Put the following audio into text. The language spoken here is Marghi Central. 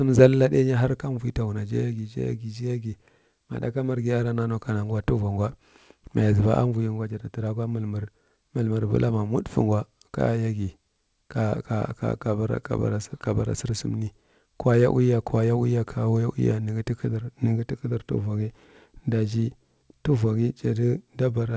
zalla ɗainya har ka umvita wuna. ɗayesi, ja yegi, jayegi ma ɗakana marghi aran a nukanangwa tuuwa ngwa maye zaba anvuirgwa, juda tara akwa malmar, malmar. Bulama mudfagwa kaya yagi ka, ka, ka bara ba, kabara, kabarsa kabara sarsamni, kwa ya uiya, kwaya uiya, ka ya uiya, naga ta kathir naga ta kathir tuuwagi daji tuuwagijadi dabbara